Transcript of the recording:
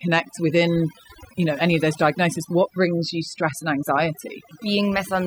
connects within you know any of those diagnoses what brings you stress and anxiety being